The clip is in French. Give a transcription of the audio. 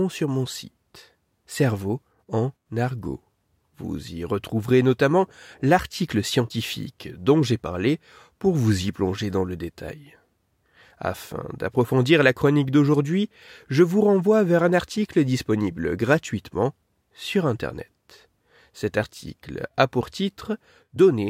sur mon site Cerveau en argot. Vous y retrouverez notamment l'article scientifique dont j'ai parlé pour vous y plonger dans le détail. Afin d'approfondir la chronique d'aujourd'hui, je vous renvoie vers un article disponible gratuitement sur Internet. Cet article a pour titre Données